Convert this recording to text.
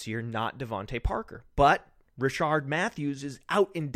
year, not DeVante Parker. But Rishard Matthews is out